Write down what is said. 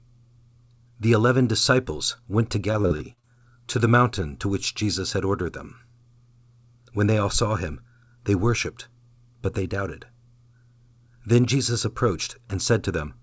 The eleven disciples went to Galilee, to the mountain to which Jesus had ordered them. When they all saw him, they worshipped but they doubted. Then Jesus approached and said to them,